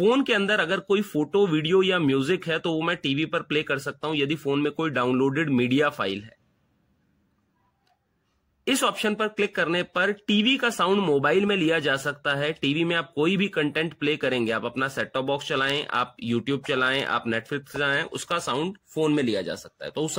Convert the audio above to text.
phone के अंदर अगर कोई फोटो वीडियो या म्यूजिक है तो वो मैं टीवी पर प्ले कर सकता हूं यदि फोन में कोई डाउनलोडेड मीडिया फाइल है इस ऑप्शन पर क्लिक करने पर टीवी का साउंड मोबाइल में लिया जा सकता है टीवी में आप कोई भी कंटेंट प्ले करेंगे आप अपना सेट टॉप बॉक्स चलाएं आप यूट्यूब चलाएं आप नेटफ्लिक्स चलाएं उसका साउंड फोन में लिया जा सकता है तो उस